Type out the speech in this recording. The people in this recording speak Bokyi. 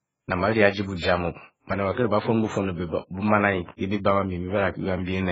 nang ba|re aje bujam o, banet arnde be-fwon bufwon ebe bu-man enyi ke kyiben ambyi mbyi badakyu ene